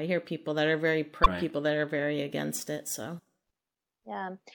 I hear people that are very pro right. people that are very against it. So, yeah.